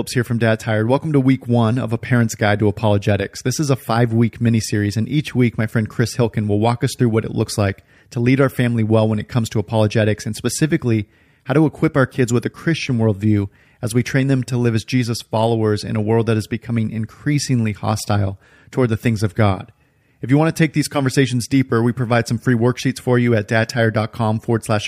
Lopes here from Dad Tired. Welcome to week one of A Parent's Guide to Apologetics. This is a five week miniseries, and each week my friend Chris Hilken will walk us through what it looks like to lead our family well when it comes to apologetics, and specifically, how to equip our kids with a Christian worldview as we train them to live as Jesus followers in a world that is becoming increasingly hostile toward the things of God. If you want to take these conversations deeper, we provide some free worksheets for you at dadtiredcom forward slash